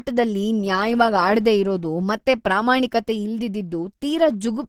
ಆಟದಲ್ಲಿ ನ್ಯಾಯವಾಗ್‌ ಆಡ್ದೇ ಇರೋದು ಮತ್ತೆ ಪ್ರಾಮಾಣಿಕತೆ ಇಲ್ದಿದ್ದಿದ್ದು ತೀರಾ ಜುಗುಪ್ಸೆ